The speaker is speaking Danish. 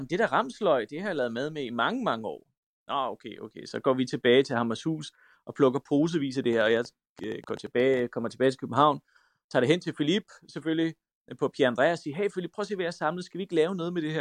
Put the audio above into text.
det der ramsløg, det har jeg lavet mad med i mange, mange år. Nå, okay, okay, så går vi tilbage til Hammers hus og plukker posevis af det her, og jeg øh, går tilbage, kommer tilbage til København, tager det hen til Philip, selvfølgelig, øh, på Pierre Andreas, og siger, hey Philip, prøv at se, hvad jeg samlet, skal vi ikke lave noget med det